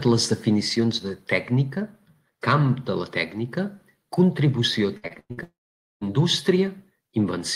les definicions de “tècnica”, “camp de la tècnica”, “contribució tècnica”, “indústria”, “invenció”.